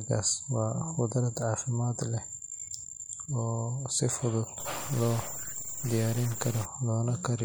waa khudrad caafimaad leh oo si fudud loo diyaarin karo loona kariyo,